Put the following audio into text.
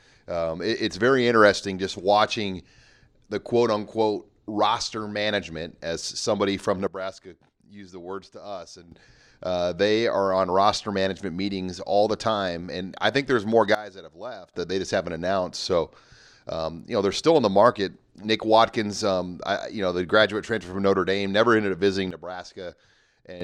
um, it, it's very interesting just watching the quote unquote roster management, as somebody from Nebraska used the words to us, and uh, they are on roster management meetings all the time. And I think there's more guys that have left that they just haven't announced. So um, you know they're still in the market Nick Watkins, um, I, you know, the graduate transfer from Notre Dame, never ended up visiting Nebraska, and